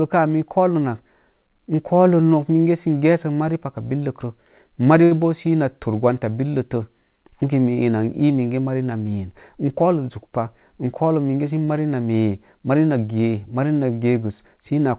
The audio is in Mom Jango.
kolukaa me kolun at, n kolu nok minge sə n gessə mari paka billak, mari boo sə na tor gwan ta billək tə, uni me ina n ii mari na men, n kotu zuk pah, n kolu, menge sə mari na mee, mari ge, mari naa ge gus, sə na